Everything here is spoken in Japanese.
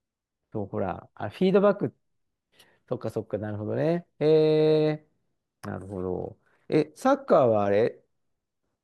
う、そう、ほら、あ、フィードバックっそっかそっか、なるほどね。ええなるほど。え、サッカーはあれ